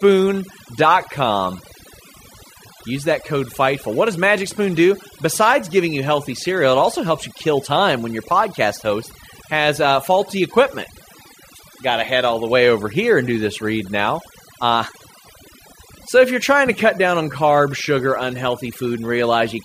magicspoon.com. Use that code FIGHTFUL. What does Magic Spoon do? Besides giving you healthy cereal, it also helps you kill time when your podcast host has uh, faulty equipment. Got to head all the way over here and do this read now. Uh, so, if you're trying to cut down on carbs, sugar, unhealthy food, and realize you